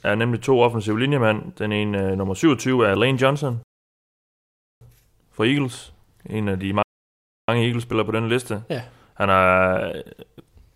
er nemlig to offensive linjemænd. Den ene, uh, nummer 27, er Lane Johnson fra Eagles. En af de mange Eagles-spillere på den liste. Ja. Han er...